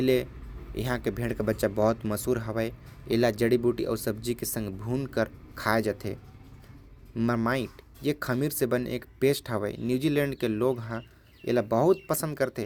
खमीर के बनल पेस्ट होथे। जेके रोटी के साथ